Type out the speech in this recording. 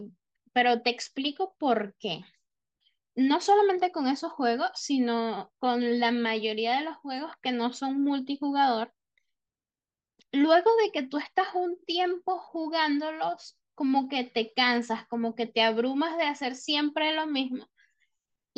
pero te explico por qué. No solamente con esos juegos, sino con la mayoría de los juegos que no son multijugador. Luego de que tú estás un tiempo jugándolos, como que te cansas, como que te abrumas de hacer siempre lo mismo